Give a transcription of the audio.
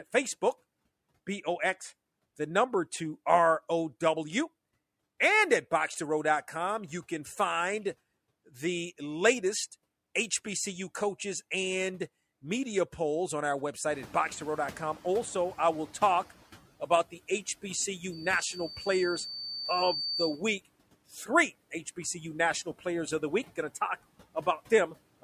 Facebook, B O X, the number two R O W. And at boxtorow.com, you can find the latest HBCU coaches and media polls on our website at boxtorow.com. Also, I will talk about the HBCU National Players of the Week. Three HBCU National Players of the Week. Going to talk about them a